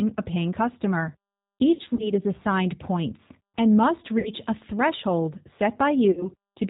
a paying customer. Each lead is assigned points and must reach a threshold set by you to